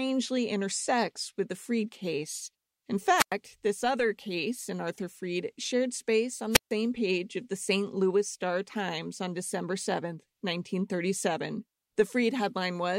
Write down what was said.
strangely intersects with the Freed case. In fact, this other case and Arthur Freed shared space on same page of the St. Louis Star Times on December 7, 1937. The Freed headline